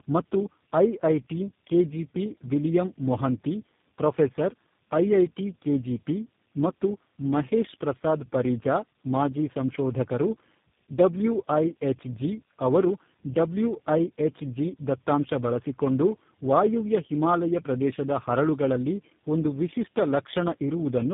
ಮತ್ತು IIT KGP William Mohanty, professor, IIT KGP ಮತ್ತು ಮಹೇಶ್ ಪ್ರಸಾದ್ ಪರಿಜಾ, ಮಾಜಿ ಸಂಶೋಧಕರು, ಡಬ್ಲೂಐಎಚ್ ಜಿ ಅವರು ಡಬ್ಲೂಐಎಚ್ ಜಿ ದತ್ತಾಂಶ ಬಳಿಸಿಕೊಂಡು, ವಾಯುವ್ಯ ಹಿಮಾಲಯ ಪ್ರದೇಶದ ಹರಳುಗಳಲ್ಲಿ ಒಂದು ವಿಶಿಷ್ಟ ಲಕ್ಷಣ ಇರುವುದನ್ನು